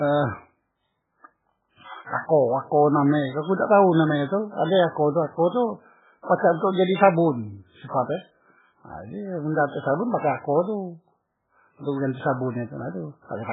e ako, ako name e ku dak tau name e tu ade ako tu, aku tu pacak ntok jadi sabon sipat e, nah jadi men dak tek sabon pake ako tu ntok ganti sabon e tu, pake